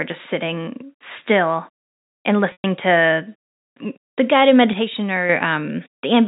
just sitting still and listening to the guided meditation or um, the ambient